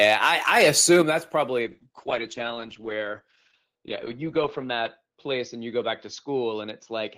I, I assume that's probably quite a challenge where yeah, you go from that place and you go back to school and it's like,